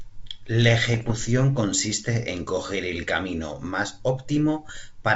La ejecución consiste en coger el camino más óptimo para